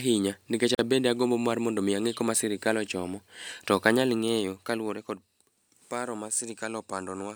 ahinya nikech abende agomno mar mondo omi ang'e kuma sirikal ochomo, to ok anyal ng'eyo kaluwore kod paro ma sirikal opandonwa